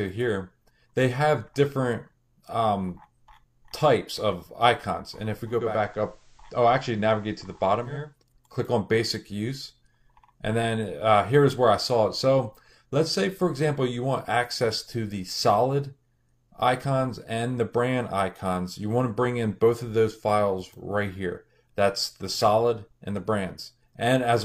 here, they have different um, types of icons. And if we go back up, oh, actually navigate to the bottom here, click on basic use. And then uh, here is where I saw it. So Let's say, for example, you want access to the solid icons and the brand icons. You want to bring in both of those files right here. That's the solid and the brands. And as